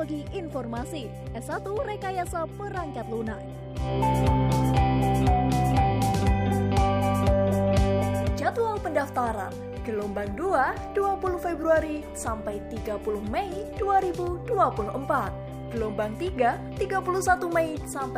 Informasi, S1 Rekayasa Perangkat Lunak. Jadwal pendaftaran Gelombang 2 20 Februari sampai 30 Mei 2024. Gelombang 3 31 Mei sampai